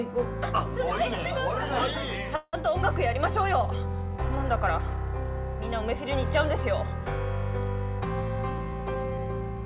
行こうあいいねちゃんと音楽やりましょうよこんなんだからみんな梅フィルに行っちゃうんですよ